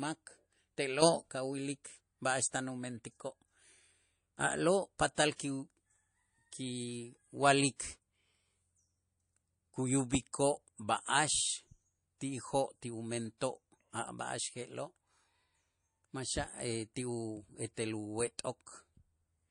mak te'lo' kawilik b'a'ax tan umentikoo', a'lo' patal kiw- kiwa'lik kuyub'ikoo' b'a'ax ti'ijoo' ti umentoo' a' b'a'ax je'lo', maxa' ti u etel uwet'ok,